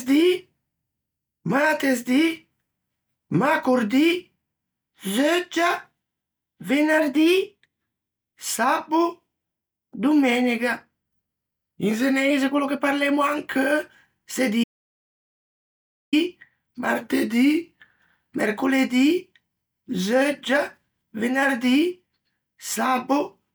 Lunesdì, mätesdì, mäcordì, zeuggia, venardì, sabbo, domenega; in zeneise quello parlemmo ancheu se dixe, lunedì, martedì, mercoledì, zeuggia, venerdì, sabbo,